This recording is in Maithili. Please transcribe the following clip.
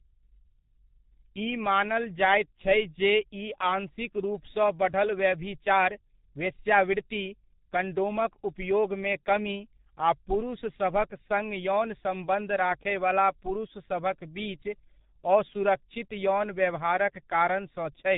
ई मानल जाइत छै जे ई आंशिक रूपसँ बढ़ल व्यभिचार, वेश्यावृत्ति, कंडोमक उपयोगमे कमी, आ पुरुषसभक सङ्ग यौन सम्बन्ध राखयवला पुरुषसभक बीच असुरक्षित यौन व्यवहारक कारण सँ छै।